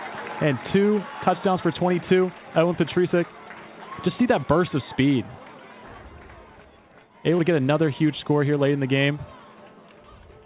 And two touchdowns for 22. Owen Patricic. Just see that burst of speed. Able to get another huge score here late in the game.